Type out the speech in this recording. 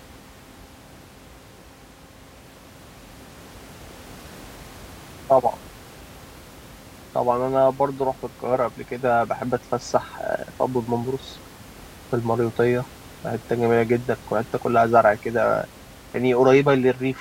طبعا طبعا انا برضو رحت القاهره قبل كده بحب اتفسح آه، في ابو النمرس في المريوطيه حته جميله جدا الحته كلها زرع كده يعني قريبة للريف